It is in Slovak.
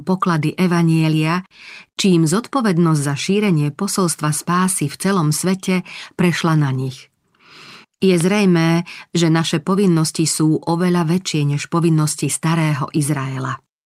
poklady Evanielia, čím zodpovednosť za šírenie posolstva spásy v celom svete prešla na nich. Je zrejmé, že naše povinnosti sú oveľa väčšie než povinnosti starého Izraela.